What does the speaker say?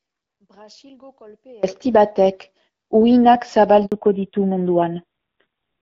Brasilgo kolpe ezti batek uhinak zabalduko ditu munduan.